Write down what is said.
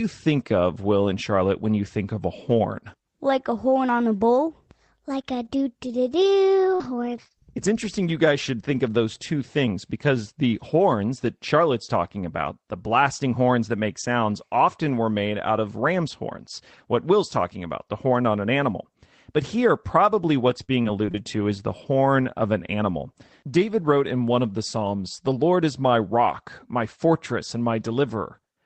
you think of, Will and Charlotte, when you think of a horn? Like a horn on a bull? Like a doo doo doo doo horn. It's interesting you guys should think of those two things because the horns that Charlotte's talking about, the blasting horns that make sounds, often were made out of ram's horns, what Will's talking about, the horn on an animal. But here, probably what's being alluded to is the horn of an animal. David wrote in one of the Psalms, The Lord is my rock, my fortress, and my deliverer.